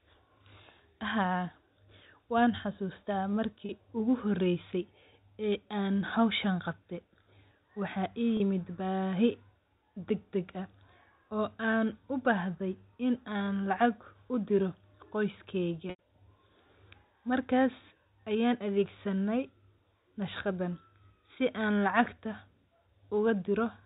Haa wan xasuusta markii ugu horeyse ee an howshan qabte ,waxa I yimid baahi degdeg ah oo an ubahday in an lacag udiro qoskeykaga markas ayan adeegsanay baqshadan si an lacag oga diro